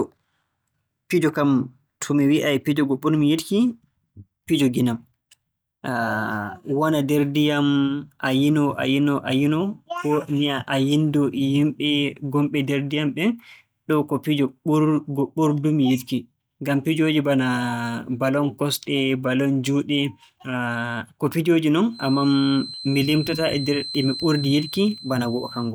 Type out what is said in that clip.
fijo kam, to mi wi'ay fijo ngo ɓur-mi yiɗki; fijo nginam. Wona nder ndiyam, a yinoo, a yinoo, a yinoo, koo mi wi'a yinndoo e yimɓe ngonɓe nder ndiyam ɓen. Ɗo'o ko fijo ɓurd- ngo ɓurdu-mi yiɗki. Ngam pijooji bana balon kosɗe, balon juuɗe, ko pijooji non, ammaa mi limtataa-ɗi nder pijooji ɗi mi ɓurdi yiɗki bana ngo'o kanngo.